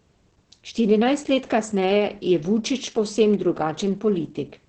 Štirinajst let kasneje je Vučić povsem drugačen politik.